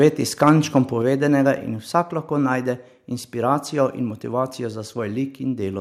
s kančkom povedanega in vsak lahko najde inspiracijo in motivacijo za svoj lik in delo.